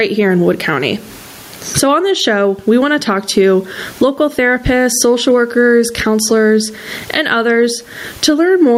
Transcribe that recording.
right here in Wood County. So, on this show, we want to talk to local therapists, social workers, counselors, and others to learn more